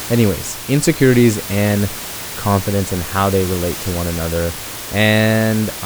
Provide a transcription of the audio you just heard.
Anyways, insecurities and confidence and how they relate to one another. And